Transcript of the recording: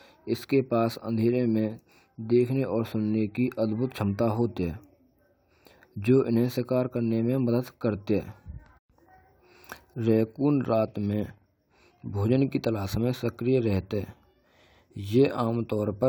Isake paas andhere mein dekhen aur sunnan kee adbhut ksamta hoat hay. Jo inhen sikaar karne mein madad karate hay. Rekun raat mai bhojan ki talash mai sakriya rehet hay. Yeh amtaur pr